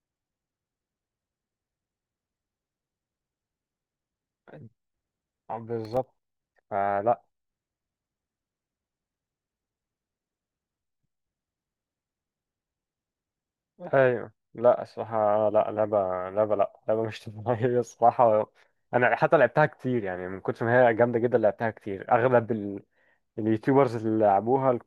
بالظبط فلا ايوه لا الصراحه لا لعبه لعبه لا لعبه مش طبيعيه الصراحه انا حتى لعبتها كتير يعني من كتر ما هي جامده جدا لعبتها كتير اغلب ال... اليوتيوبرز اللي لعبوها